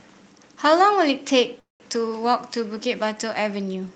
how long will it take to walk to Bukit Batok Avenue